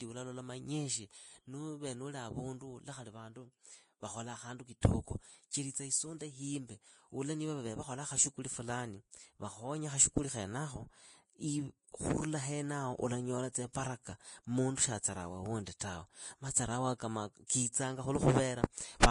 ulalola manyishi, nuuvele nuli havundu ulole vandu vakholaa khandu kitoko, chelitsa isunde himbi ule niva vavere vakholaa khashukuli fulani. vakhonye khashukuli khenakho. khurula henaho ulanyola tsiparaka. mundu shiatsarawa wundi tawe. Matsarau kitsaa khuli